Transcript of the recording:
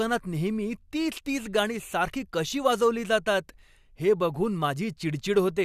दुकानात नेहेमी तीच तीच गाणी सारखी कशी वाजवली जातात हे बघून माझी चिडचीड होते.